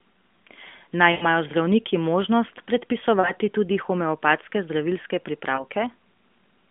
Naj imajo zdravniki možnost predpisovati tudi homeopatske zdravilske pripravke?